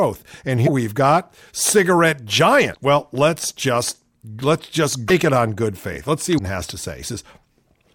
growth. And we've got cigarette giant. Well, let's just let's just take it on good faith. Let's see has to say. He says,